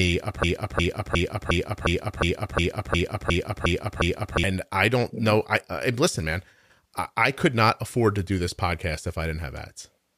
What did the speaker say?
me, a person And I don't know. I, I listen, man. I, I could not afford to do this podcast if I didn't have ads.